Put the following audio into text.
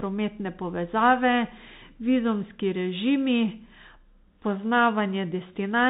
prometne povezave, vizumski režimi, poznavanje destinacije,